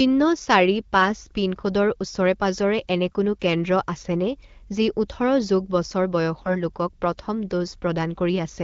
শূন্য চাৰি পাঁচ পিন ক'ডৰ ওচৰে পাজৰে এনে কোনো কেন্দ্ৰ আছেনে যি ওঠৰ যোগ বছৰ বয়সৰ লোকক প্ৰথম ড'জ প্ৰদান কৰি আছে?